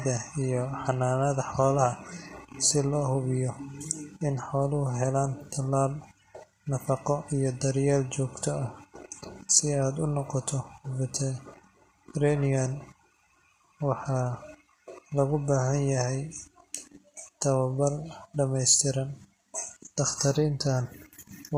iyo xanaanada xoolaha si loo hubiyo in xooluhu helaan tallaal, nafaqo, iyo daryeel joogto ah. Si aad u noqoto veterinarian, waxaa lagu baahan yahay inaad barato ugu yaraan five to six years jaamacad caafimaadka xoolaha ah, adigoo helaya tababar dhameystiran. Dhakhaatiirtan